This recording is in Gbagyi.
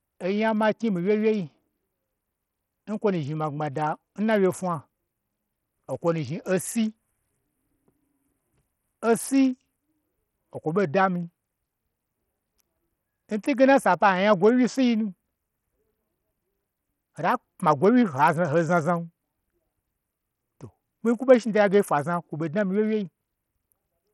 Onya n ma knyi no mii wye wyei, n kwonu zhni magbmada n na wye fnwa, okwo nu zhni osi, osi o kwo ɓo da mii, n twuge na n sapa ai a nya gwo wyi nu n sinu, ho ta pma gwowyi ha hoi znaznan, to mii kwu ɓo shni da yage fnwa zna kwo ɓo dnan mii wyewyei,